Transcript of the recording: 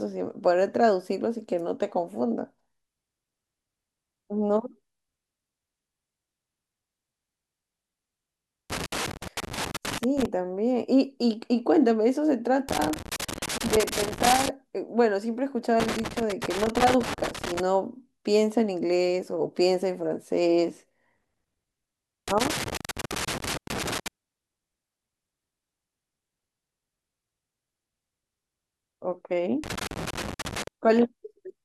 idiomas, poder traducirlos y que no te confunda. ¿No? Sí, también. Y, y, y cuéntame, eso se trata de pensar, eh, bueno, siempre he escuchado el dicho de que no traduzcas, sino piensa en inglés o piensa en francés, ¿no? Ok. ¿Cuál es?